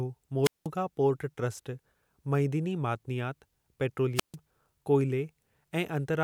Mormugao port trust मइदिनी मादनियात, petroleum, कोइले ऐं